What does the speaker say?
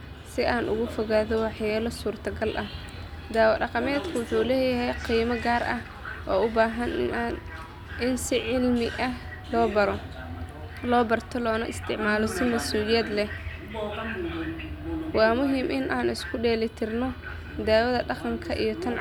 si aan uga fogaado waxyeello suurtagal ah. Dawo dhaqameedku wuxuu leeyahay qiime gaar ah oo u baahan in si cilmi ah loo barto loona isticmaalo si masuuliyad leh. Waa muhiim in aan isku dheelitirno daawada dhaqanka iyo tan